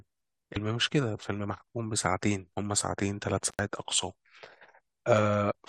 الفيلم مش كده الفيلم محكوم بساعتين هما ساعتين ثلاث ساعات أقصى آه